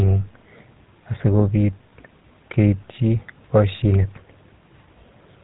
ng'ung' asikopit keitchii kashinet.